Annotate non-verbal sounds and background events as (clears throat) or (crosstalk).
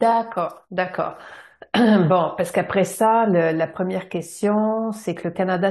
D'accord, d'accord. (clears throat) Bon, parce qu'après ça, le- la première question, c'est que le Canada,